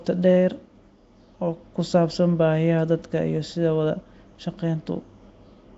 qoto dheer oo ku saabsan baahiyaha dadka iyo sida wada shaqayntu